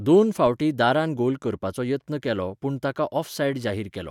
दोन फावटीं दारान गोल करपाचो यत्न केलो पूण ताका ऑफसाइड जाहीर केलो.